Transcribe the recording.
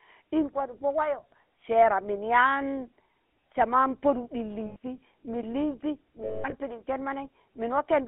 in kwadko pọ wayọ sẹẹra min yaan sama poduk ɗil liiz pi min liik pi min wan pidi ken mani, min wa kẹndụn